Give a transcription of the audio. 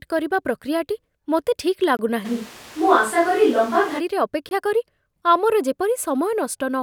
କରିବା ପ୍ରକ୍ରିୟାଟି ମୋତେ ଠିକ୍ ଲାଗୁନାହିଁ, ମୁଁ ଆଶା କରେ, ଲମ୍ବା ଧାଡ଼ିରେ ଅପେକ୍ଷା କରି ଆମର ଯେପରି ସମୟ ନଷ୍ଟ